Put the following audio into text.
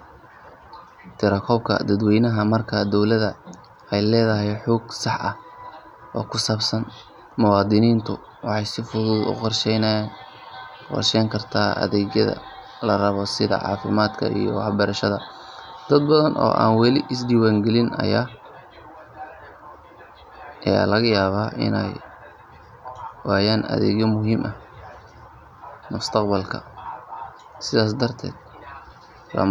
tirakoobka dadweynaha. Marka dowladda ay leedahay xog sax ah oo ku saabsan muwaadiniinta waxay si fudud u qorsheyn kartaa adeegyada la rabo sida caafimaadka iyo waxbarashada. Dad badan oo aan weli isdiiwaangalin ayaa laga yaabaa inay waayaan adeegyo muhiim ah mustaqbalka. Sidaas darteed